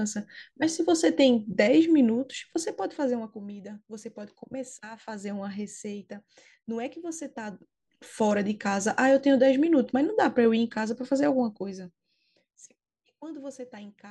mas se você tem 10 minutos, você pode fazer uma comida, você pode começar a fazer uma receita. Não é que você está fora de casa, ah, eu tenho 10 minutos, mas não dá para eu ir em casa para fazer alguma coisa. Se- E quando você está em